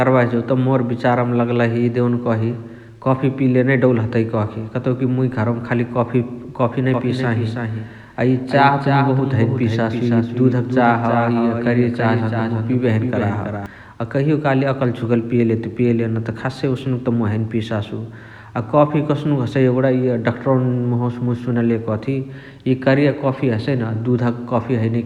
कर्बाही जौत मोर बिचार्मा लगलही देउनकही कफी पियले नै डौल हतइ कहके । कतउकी मुइ घरवमा कफी कफी नै पियसाही । अ इअ चाह त मुइ बहुत हैने पियसासु इअ दुधक चाह्, इअ कारीया चाह झनत मुइ पियबे हैने कराह । अ कहियो काली अकल झुकल पियले त पियले नत खस्सै ओसनुक त मुइ हैने पियसासु । अ कफी कसनुक हसइ एगुणा इअ दक्टरवनी मुहवसे मुइ सुनले कथी इअ कारीय कफी हसइन दुधक कफी हैने